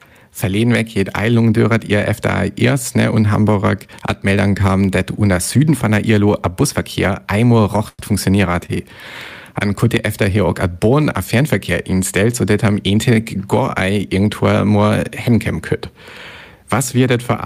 Verlehen weg jed Eilung dörret ihr FDA Irs ne und Hamburg at Meldern kam det unter Süden von der Irlo a Busverkehr einmal rocht funktionierat he an kutte efter hier auch at Born a Fernverkehr instellt, so det ham ente go ei irgendwo mo hemkem könnt. Was wird das für